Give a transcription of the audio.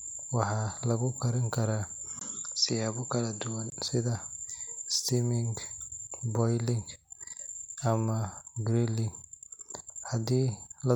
waxaa lagu karin karaa siyaabo kala duwan sida steaming, boiling, ama grilling. Haddii la